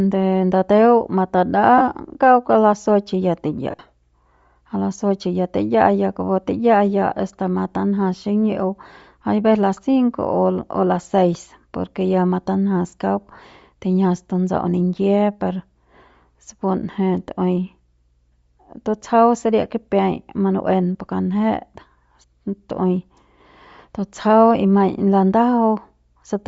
nde ndateu matada'a kauk a las ya tiya'a a las ya tiya'a ya kupu tiya'a ya hasta matanjas xiñi'u aives las o o las por ke ya matanjas kauk tinjias tuntsa'au ningie par punje tu'ui tutsjau saria kipiai manu'uen re kanjet tu'uei tutsjau y maiñ landajau se